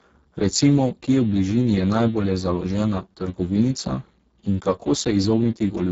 Recimo, kje v bližini je najbolje založena trgovinica in kako se izogniti